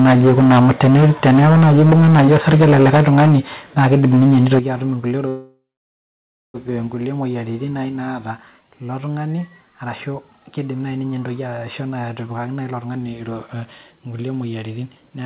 naji aikuna teneeku naji eibung'a osarge le likae tung'ani naa keidim ninye neitoki atum inkulie moyiaritin nayii naata ilo tung'ani arashu keidim nayii ninye neitokii aisho atipikaki nayi ilo tung'ani inkulie moyiaritin